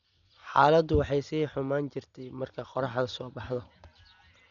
"Xaaladu waxay sii xumaan jirtay marka qoraxdu soo baxdo."